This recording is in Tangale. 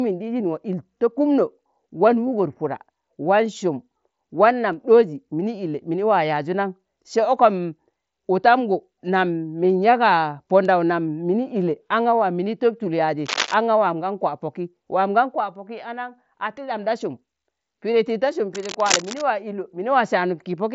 min ɗijin, mo il ta kumno wan wugor puda, wan sum wan nam ɗooji mini ile mini waa yaazu nan se okom otamgu nam min yaa ga Pondau, nam mini ile anga waam mini tob tul yaazi, anga waam gan kwa Poki waam gan kwa Poki anan? a tiɗam da sum, pidi tiɗ ta sum Pidi, kwale mini waa ilo mini waa saan ki poki